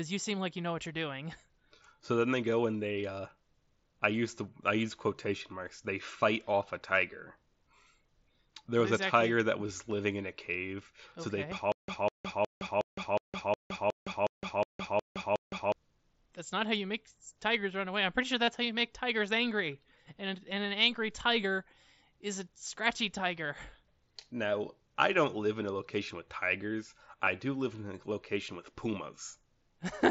you seem like you know what you're doing. So then they go and they, uh, I use the I use quotation marks. They fight off a tiger there was exactly. a tiger that was living in a cave, okay. so they popped that's not how you make tigers run away. I'm pretty sure that's how you make tigers angry. And and an angry tiger is a scratchy tiger. Now, I don't live in a location with tigers. I do live in a location with pumas.